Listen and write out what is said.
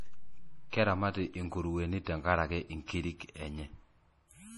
keramati inkuruweni tenkaraki inkirik enye